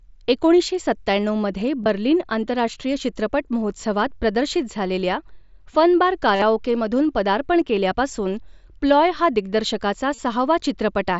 एकोणीसशे सत्त्याण्णऊ मध्ये बर्लिन आंतरराष्ट्रीय चित्रपट महोत्सवात प्रदर्शित झालेल्या फन बार काराओकेमधून पदार्पण केल्यापासून प्लॉय हा दिग्दर्शकाचा सहावा चित्रपट